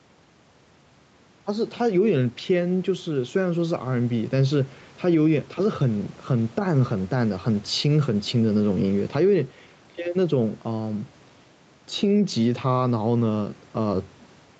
他是他有点偏，就是虽然说是 R&B，n 但是他有点他是很很淡很淡的，很轻很轻的那种音乐，他有点偏那种嗯轻吉他，然后呢呃